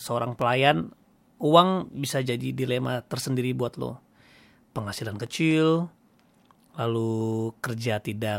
seorang pelayan Uang bisa jadi dilema tersendiri buat lo Penghasilan kecil Lalu kerja tidak